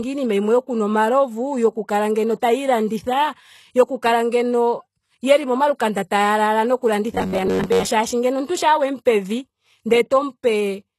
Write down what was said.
iinima yimwe yoku nwa omalovu. yoku kala ngeno taya ilanditha. yoku kala ngeno momalukanda tayaa laala noku landitha mpeya naampeya. shaashi ngeno omuntu shampa we mu pe evi ndele tomu pe